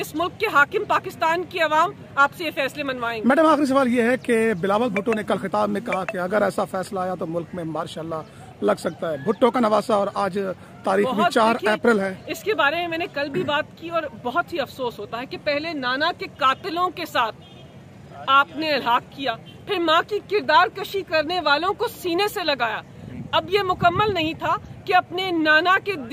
इस मुल्क के हाकिम पाकिस्तान की आवाम आपसे ये फैसले मनवाएंगे मैडम आखिरी सवाल ये है कि बिलावल भुट्टो ने कल खिताब में कहा कि अगर ऐसा फैसला आया तो मुल्क में माशाला लग सकता है भुट्टो का नवासा और आज तारीख में चार अप्रैल है इसके बारे में मैंने कल भी बात की और बहुत ही अफसोस होता है की पहले नाना के कातिलों के साथ आपने इलाक किया फिर माँ की किरदार कशी करने वालों को सीने से लगाया अब ये मुकम्मल नहीं था कि अपने नाना के